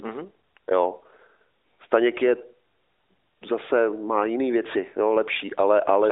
Mm-hmm. Jo? Staněk je zase má jiné věci, jo, lepší, ale, ale